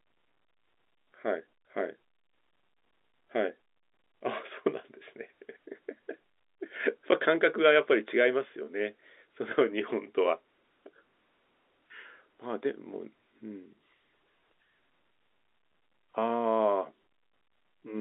はい。はい。はいあ、そうなんですね。まあ、感覚がやっぱり違いますよね。その日本とは。まあでも、うん。ああ、うん